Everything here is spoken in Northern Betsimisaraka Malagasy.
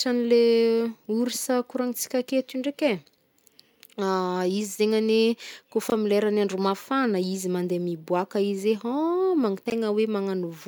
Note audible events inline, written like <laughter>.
ours koragnitsika aketo ndraiky edy e, <hesitation> izy zegny anie kô fam leran'ny andro mafagna izy mandeh miboaka izy e, <unintelligible> magn- tegna hoe magnano